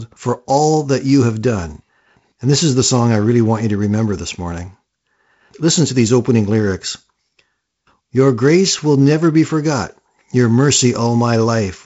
For All That You Have Done. And this is the song I really want you to remember this morning. Listen to these opening lyrics Your grace will never be forgot. Your mercy, all my life,